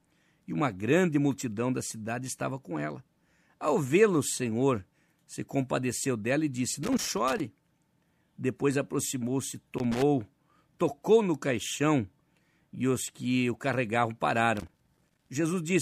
e uma grande multidão da cidade estava com ela. Ao vê-lo, o Senhor se compadeceu dela e disse: Não chore. Depois aproximou-se, tomou, tocou no caixão e os que o carregavam pararam. Jesus